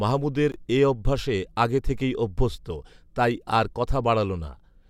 মাহমুদের এঅভ্যাসে আগে থেকেই অভ্যস্ত, তাই আর কথা বাড়ালো না